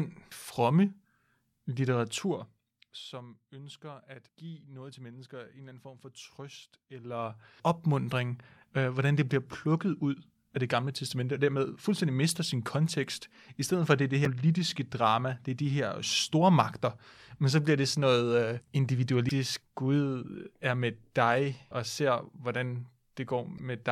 fromme litteratur, som ønsker at give noget til mennesker, en eller anden form for trøst eller opmundring, øh, hvordan det bliver plukket ud af det gamle testamente, og dermed fuldstændig mister sin kontekst. I stedet for, at det er det her politiske drama, det er de her store magter, men så bliver det sådan noget øh, individualistisk, Gud er med dig, og ser, hvordan det går med